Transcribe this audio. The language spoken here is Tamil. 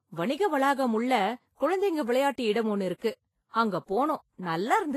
வணிக வளாகம் உள்ள குழந்தைங்க விளையாட்டு இடம் ஒண்ணு இருக்கு. அங்க போனோம் நல்லா